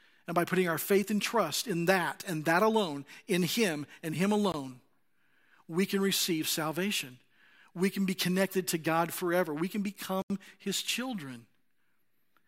And by putting our faith and trust in that and that alone, in him and him alone, we can receive salvation. We can be connected to God forever. We can become his children.